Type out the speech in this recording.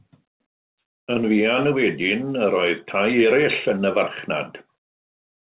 Yn fuan wedyn, yr oedd tai eraill yn y farchnad.